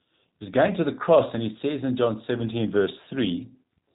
He was going to the cross, and he says in John 17, verse 3,